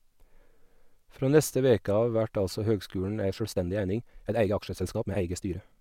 Frå neste veke av vert altså høgskulen ei sjølvstendig eining, eit eige aksjeselskap med eige styre.